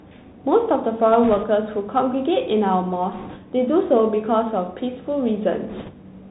most of the foreign workers who congregate in our mouse they do so because of peaceful reasons